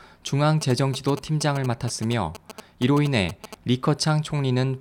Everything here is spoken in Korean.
중앙재정지도 팀장을 맡았으며 이로 인해 리커창 총리는